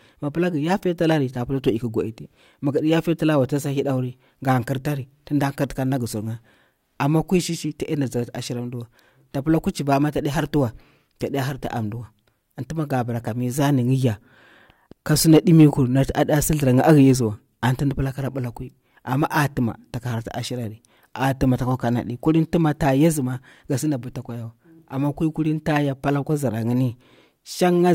toh iƙu guditi, maga pila gadiya yafitalawa, tasa hidauri gah nƙur tari tin dah ƙatari kadi nagu rurnkha ama kwai shi- shi tina zakti ashira ndawa. Tapilama kugivimah tadi hartuwa tadiya harti a nɗawa anti nmah gara kah mizaninkha yah ka suna dimi kur nati adasi lharnkha ashiyazuna ati nda palah kara blah kwai. Amah a tumah takah arti ashirari tima taka kanadi, kulin tima tah yah azima. gasindama taƙwa yawa, amah kwai kulin tayah pal akwa zarangani shinkha.